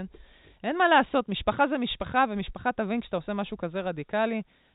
אין מה לעשות, משפחה זה משפחה, ומשפחה תבין כשאתה עושה משהו כזה רדיקלי,